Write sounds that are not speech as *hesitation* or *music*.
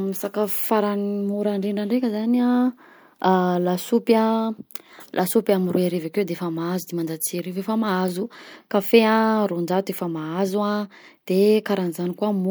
*hesitation* Sakafo farany mora indrindra ndraika zany a, lasopy, lasopy amy roy arivo akeo defa mahazo, dimanjato sy arivo efa mahazo, kafe a roanjato efa mahazo an de karan'izany koa